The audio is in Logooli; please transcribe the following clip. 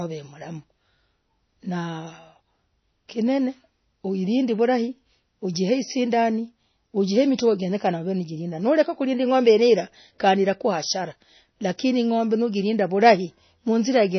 nakinene ulinde vulai ujiehisindani uji mutugo zinenah no lekaulinda ing'ombe hovoo kandi ilakwa hasarah lakini ing'ombe naulinda vulahi mwizira